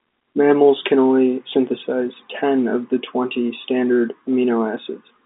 Mammals can only synthesize ten of the twenty standard amino acids.